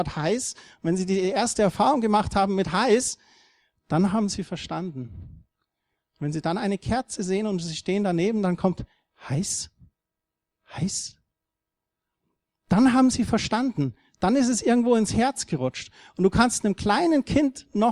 Wort heiß. wenn sie die erste Erfahrung gemacht haben mit heiß, dann haben sie verstanden. Wenn sie dann eine Kerze sehen und sie stehen daneben, dann kommt heiß, heiß. Dann haben sie verstanden dann ist es irgendwo ins Herz gerutscht. Und du kannst einem kleinen Kind noch